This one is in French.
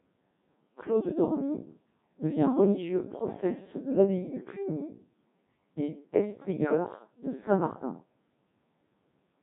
Claude Dormy devient religieux profès de l'abbaye de Cluny et estprieur de Saint-Martin.